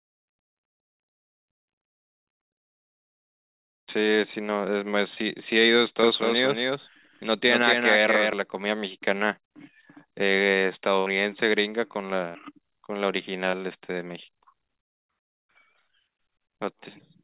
Sí, sí, no, es más, sí, sí he ido a Estados Unidos y no tiene nada que ver la comida mexicana eh, estadounidense gringa con la con la original este de México. No te-